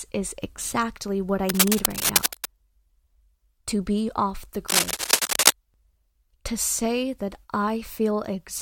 is exactly what I need right now to be off the grid. To say that I feel